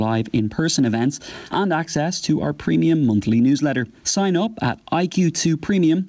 live in person events, and access to our premium monthly newsletter. Sign up at